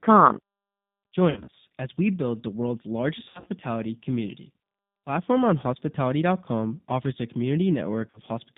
Join us as we build the world's largest hospitality community. Platform on Hospitality.com offers a community network of hospitality